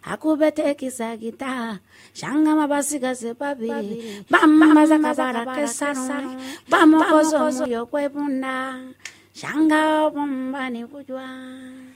gita shanga mabasi mabasigase babiri bambaza kabara kesarone bamokozo muyo bunda shanga ni bujwa